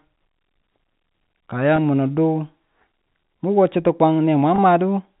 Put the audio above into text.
ka a ya mu ng du muko chitu kwan nge muku ne mwa madu